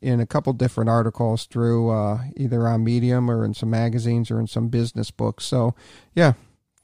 in a couple different articles through uh, either on Medium or in some magazines or in some business books. So, yeah,